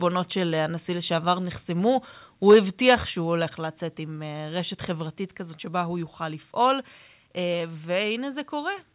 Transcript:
של הנשיא לשעבר נחסמו, הוא הבטיח שהוא הולך לצאת עם אה, רשת חברתית כזאת שבה הוא יוכל לפעול, אה, והנה זה קורה.